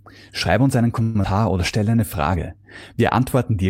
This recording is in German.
Schreib uns einen Kommentar oder stell eine Frage. Wir antworten dir